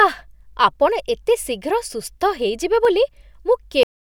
ବାଃ! ଆପଣ ଏତେ ଶୀଘ୍ର ସୁସ୍ଥ ହେଇଯିବେ ବୋଲି ମୁଁ